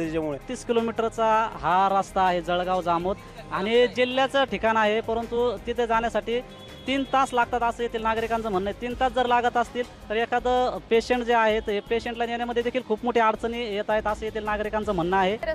त्याच्यामुळे तीस किलोमीटरचा हा रस्ता आहे जळगाव जामोद आणि जिल्ह्याचं ठिकाण आहे परंतु तिथे जाण्यासाठी तीन तास लागतात असं येथील नागरिकांचं म्हणणं आहे तीन तास जर लागत असतील तर एखादं पेशंट जे आहेत हे पेशंटला नेण्यामध्ये देखील खूप मोठ्या अडचणी येत आहेत असं येथील नागरिकांचं म्हणणं आहे